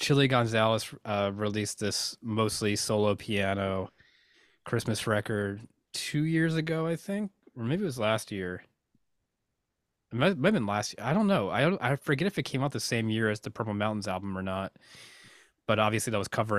Chilly Gonzales uh, released this mostly solo piano Christmas record two years ago, I think, or maybe it was last year. It might, might have been last year. I don't know. I don't, I forget if it came out the same year as the Purple Mountains album or not. But obviously, that was covering